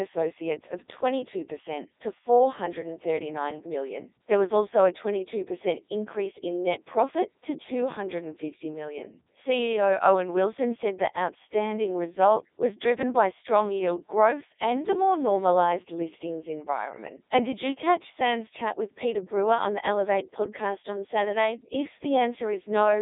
associates, of 22% to 439 million. There was also a 22% increase in net profit to 250 million. CEO Owen Wilson said the outstanding result was driven by strong yield growth and a more normalised listings environment. And did you catch Sam's chat with Peter Brewer on the Elevate podcast on Saturday? If the answer is no,